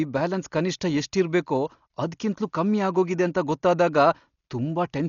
balance ಕನಿಷ್ಠ ಎಷ್ಟ್ ಇರ್ಬೇಕೋ ಅದ್ಕಿಂತ್ಲೂ ಕಮ್ಮಿ ಆಗೋಗಿದೆ ಅಂತ ಗೊತ್ತಾದಾಗ ತುಂಬಾ